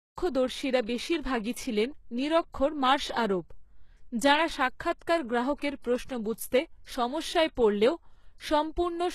প্রত্যক্ষদর্শীরা বেশিরভাগই ছিলেন নিরক্ষর মার্শ আরব, যাঁরা সাক্ষাৎকার গ্রাহকের প্রশ্ন বুঝতে সমস্যায় পড়লেও সম্পূর্ণ